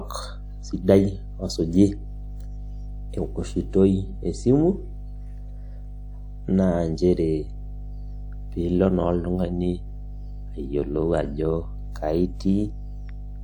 sidai osuji tewoahitoi esimu naa nchere piilo naa oltung'ani ayiolou ajo kaji itii